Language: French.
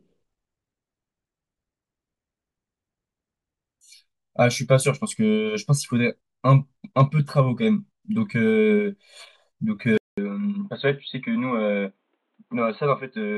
Ah, je suis pas sûr. Je pense que je pense qu'il faudrait un, un peu de travaux quand même. Donc, euh, donc euh, parce que ouais, tu sais que nous, euh, Non, ça, en fait,